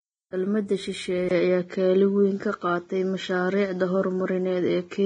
Kaalmada shisheeye ayaa kaalin weyn ka qaatay mashaariicda horumarineed ee